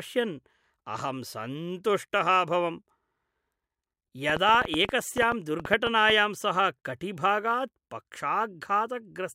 पश्यन् अहं सन्तुष्टः अभवं, यदा एकस्यां दुर्घटनायां सः कटिभागात् पक्षाघातग्रस्तः